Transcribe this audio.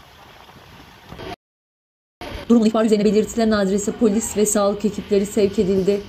Durumun ihbarı üzerine belirtilen adrese polis ve sağlık ekipleri sevk edildi.